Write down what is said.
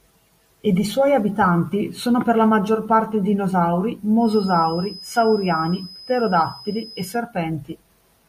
Ed i suoi abitanti sono per la maggior parte dinosauri, mososauri, sauriani, pterodattili e serpenti.